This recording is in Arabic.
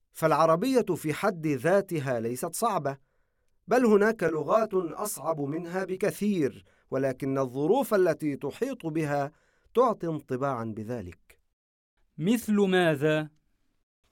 فالعربية في حد ذاتها ليست صعبة بل هناك لغات أصعب منها بكثير ولكن الظروف التي تحيط بها تعطي انطباعا بذلك مثل ماذا؟